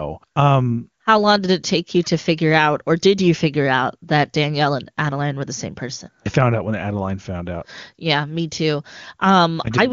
Um, how long did it take you to figure out, or did you figure out that Danielle and Adeline were the same person? I found out when Adeline found out. Yeah, me too. Um, I, didn't I